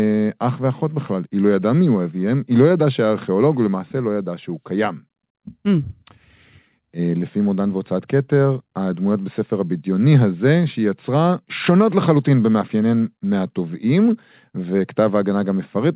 אה, אח ואחות בכלל. היא לא ידעה מי הוא אביהם, היא לא ידעה שהיה ארכיאולוג, ולמעשה לא ידעה שהוא קיים. Mm. אה, לפי מודן והוצאת כתר, הדמויות בספר הבדיוני הזה שהיא יצרה שונות לחלוטין במאפייניהן מהתובעים, וכתב ההגנה גם מפרט